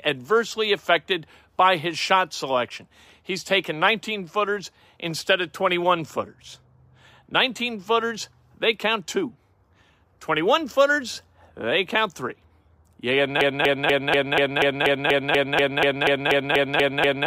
adversely affected by his shot selection. He's taken 19 footers instead of 21 footers. 19 footers, they count two. 21 footers, they count three. You get an